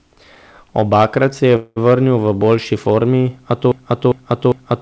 Obakrat se je vrnil v boljši formi, a to